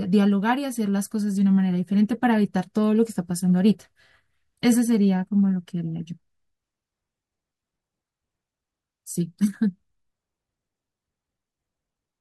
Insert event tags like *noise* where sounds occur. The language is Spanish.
dialogar y hacer las cosas de una manera diferente para evitar todo lo que está pasando ahorita. Ese sería como lo que haría yo. Sí. *laughs*